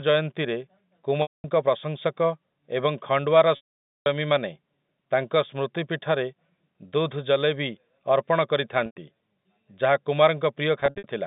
ଜୟନ୍ତୀରେ କୁମାରଙ୍କ ପ୍ରଶଂସକ ଏବଂ ଖଣ୍ଡ୍ଓ୍ୱାର ସଂଗୀତପ୍ରେମୀମାନେ ତାଙ୍କ ସ୍ମୃତିପୀଠରେ 'ଦୁଧ୍ ଜଲେବୀ' ଅର୍ପଣ କରିଥାନ୍ତି, ଯାହା କୁମାରଙ୍କ ପ୍ରିୟ ଖାଦ୍ୟ ଥିଲା